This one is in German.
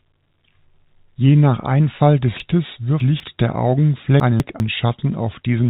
Je nach Einfall des Lichtes wirft der Augenfleck einen Schatten auf diesen